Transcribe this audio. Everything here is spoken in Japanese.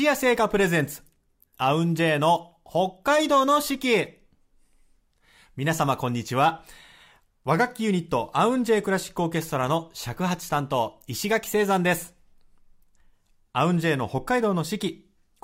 屋製菓プレゼンツ、アウンジェイの北海道の四季。皆様こんにちは。和楽器ユニット、アウンジェイクラシックオーケストラの尺八担当、石垣聖山です。アウンジェイの北海道の四季。